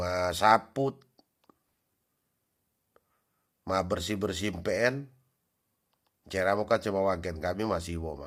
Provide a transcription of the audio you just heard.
ma saput ma bersi bersi peen jera wo ka ce mawangken kabi masi wo ma.